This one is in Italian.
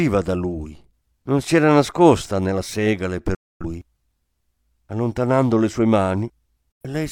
da lui, non si era nascosta nella segale per lui. Allontanando le sue mani, lei